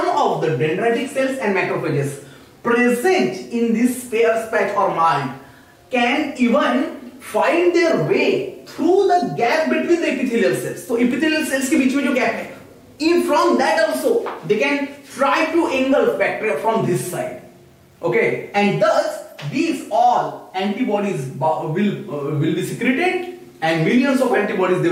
of the dendritic cells and macrophages present in this Peyer's patch or MALT can even Find their way through the gap between the epithelial cells. So, epithelial cells' के बीच में जो gap है in from that also they can try to engulf bacteria from this side okay and thus these all antibodies will uh, will be secreted and millions of antibodies they